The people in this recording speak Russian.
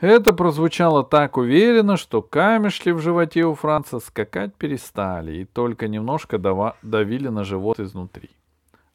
Это прозвучало так уверенно, что камешки в животе у Франца скакать перестали и только немножко давили на живот изнутри.